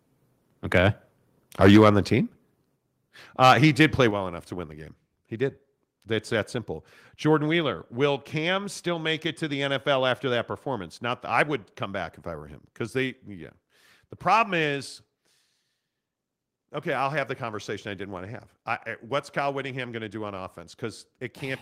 Okay. Are you on the team? Uh, he did play well enough to win the game. He did. It's that simple. Jordan Wheeler, will Cam still make it to the NFL after that performance? Not, I would come back if I were him because they, yeah. The problem is, okay, I'll have the conversation I didn't want to have. I, what's Kyle Whittingham going to do on offense? Because it can't